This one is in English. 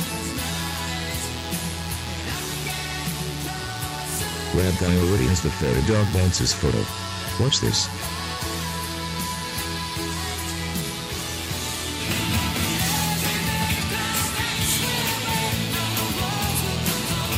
guy already has the fairy dog dances photo. Watch this.